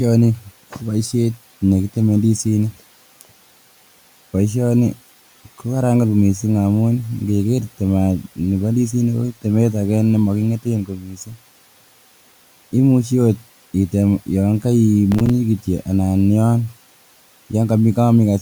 Boishoni ko boishet nekiteme indisinik, boishono ko kaaran kot missing ikeker teman nii bo indisinik ko temet ake nemokingeten kot missing imich okot item yon koimunyi kityok anan yon komokomii kasit